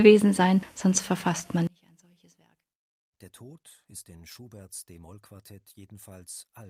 gewesen sein, sonst verfasst man nicht ein solches Werk. Der Tod ist in Schuberts D-Moll-Quartett jedenfalls